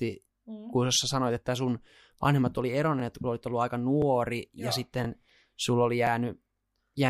mm. kun sä sanoit, että sun vanhemmat oli eronneet, kun olit ollut aika nuori, Joo. ja sitten sulla oli jäänyt, jäänyt